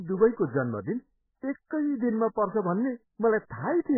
दुवैको जन्मदिन एकै दिनमा पर्छ भन्ने मलाई थाहै